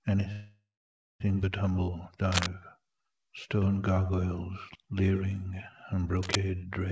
anything but humble dive? Stone gargoyles, leering and brocade